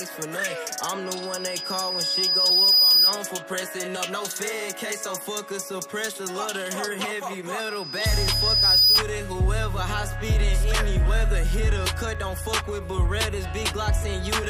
for nothing. I'm the one they call when shit go up, I'm known for pressing up. No fed case, so fuck a suppressor. Love to hear heavy metal, bad as fuck, I shoot it. Whoever high speed in any weather, hit a cut, don't fuck with Berettas. Big Glocks and you to